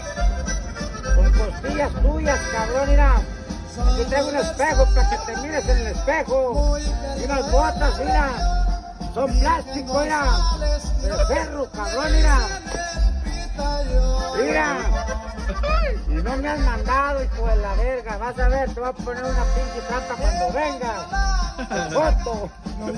con costillas tuyas, cabrón, mira. Yo tengo un espejo para que te mires en el espejo. Y las botas, mira. Son plástico, mira. Pero perro, cabrón, mira. Y no me han mandado, hijo de la verga. Vas a ver, te voy a poner una pinche trampa cuando venga. ¡Foto! No lo